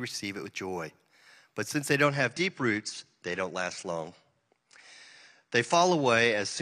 receive it with joy. But since they don't have deep roots, they don't last long. They fall away as soon